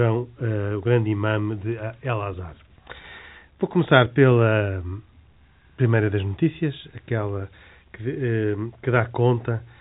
grão, uh, o grande imame de El Azar. Vou começar pela hum, primeira das notícias, aquela que, uh, que dá conta